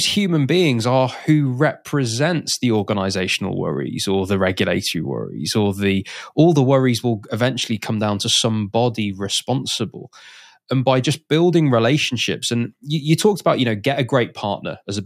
human beings are who represents the organizational worries or the regulatory worries or the all the worries will eventually come down to somebody responsible and by just building relationships and you, you talked about you know get a great partner as a